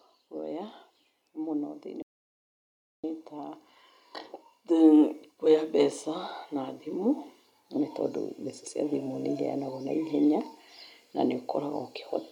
kuoya mũno thĩinĩ nĩ ta kuoya mbeca na thimũ, nĩ tondũ mbeca cia thimũ nĩ iheanagwo na ihenya. Na nĩ ukoragwo ũkĩhota